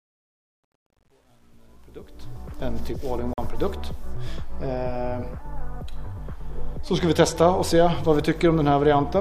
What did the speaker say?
ett prov på en eh, produkt, en typ all-in-one produkt. Eh, så ska vi testa och se vad vi tycker om den här varianten.